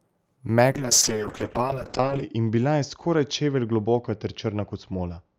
Megla se je oklepala tal in bila je skoraj čevelj globoka ter črna kot smola.